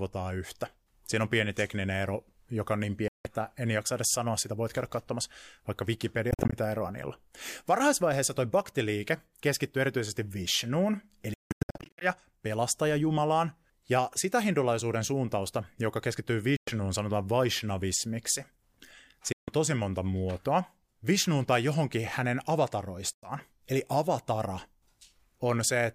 palvotaan yhtä. Siinä on pieni tekninen ero joka on niin pieni, että en jaksa edes sanoa sitä, voit käydä katsomassa vaikka Wikipediasta, mitä eroa niillä Varhaisvaiheessa toi baktiliike keskittyy erityisesti Vishnuun, eli ylläpitäjä, pelastaja Jumalaan, ja sitä hindulaisuuden suuntausta, joka keskittyy Vishnuun, sanotaan Vaishnavismiksi. Siitä tosi monta muotoa. Vishnuun tai johonkin hänen avataroistaan. Eli avatara on se, että